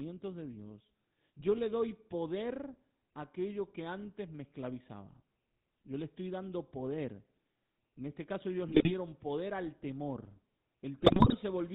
mandamientos de Dios, yo le doy poder aquello que antes me esclavizaba. Yo le estoy dando poder. En este caso ellos le dieron poder al temor. El temor se volvió